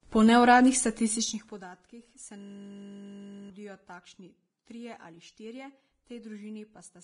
Po neuradnih statističnih podatkih se rodijo takšni trije ali štirje, tej družini pa sta